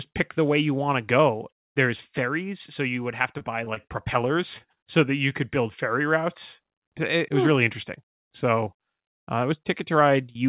just pick the way you want to go. There's ferries, so you would have to buy like propellers so that you could build ferry routes. It, it was hmm. really interesting. So uh, it was Ticket to Ride